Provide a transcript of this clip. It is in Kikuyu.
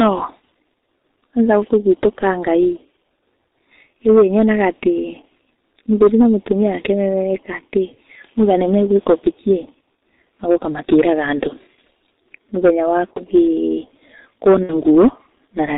kwanza gũkũ gwitũ Kangai rĩu ĩĩ nyonaga atĩ mũthuri na mũtumia wake meka atĩ moiga nĩmegwĩka ũbiki ĩĩ, magoka makĩraga andũ mũthenya wa kũthiĩ kuona nguo na